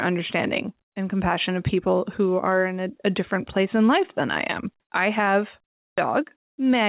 understanding and compassion of people who are in a, a, different place in life than I am. I have dog, Maggie,